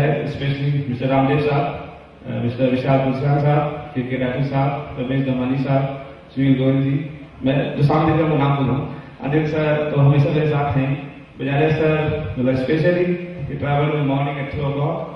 specially mister Ramdev साहब mister विशाल गुलसान साहब के के राठी साहब रमेश धमानी साहब सुनील गोयल जी मैं जो सामने का नाम बोला अनिल सर तो हमेशा मेरे साथ हैं बजाय सर मतलब specially travel in morning at three O clock